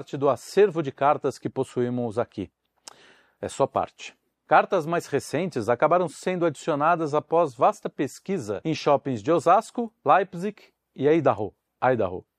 do acervo de cartas que possuímos aqui. É só parte. Cartas mais recentes acabaram sendo adicionadas após vasta pesquisa em shoppings de Osasco, Leipzig e Idaho. Idaho.